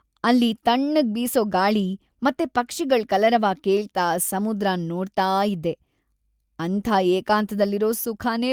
ಅಲ್ಲಿ ತಣ್ಣಗ್ ಬೀಸೋ ಗಾಳಿ ಮತ್ತೆ ಪಕ್ಷಿಗಳ್ ಕಲರವ ಕೇಳ್ತಾ ಸಮುದ್ರನ್ ನೋಡ್ತಾ ಇದ್ದೆ.. ಅಂಥ ಏಕಾಂತದಲ್ಲಿರೋ ಸುಖನೇ